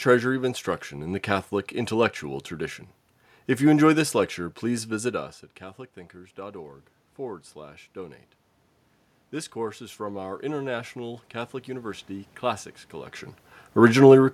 treasury of instruction in the Catholic intellectual tradition. If you enjoy this lecture, please visit us at catholicthinkers.org forward slash donate. This course is from our International Catholic University Classics Collection, originally